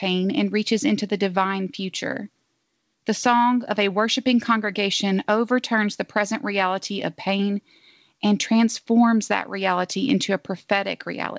pain and reaches into the divine future. The song of a worshiping congregation overturns the present reality of pain and transforms that reality into a prophetic reality